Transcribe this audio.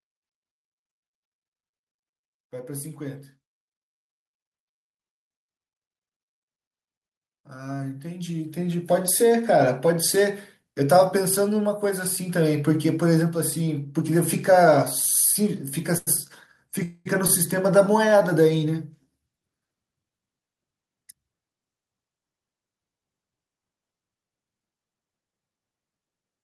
vai para cinquenta Ah, entendi, entendi. Pode ser, cara, pode ser. Eu tava pensando numa coisa assim também, porque, por exemplo, assim, porque fica, si- fica, fica no sistema da moeda daí, né?